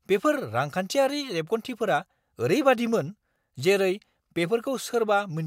बेफोर रांखान्थियारि रेबगान्थिफोरा ओरैबायदिमोन, जेरै बेफोरखौ सोरबा